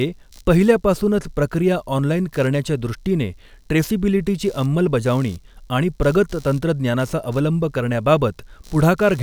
पहिल्यापासूनच प्रक्रिया ऑनलाइन करण्याच्या दृष्टीने, ट्रेसिबिलिटीची अंमलबजावणी आणि प्रगत तंत्रज्ञानाचा अवलंब करण्याबाबत पुढाकार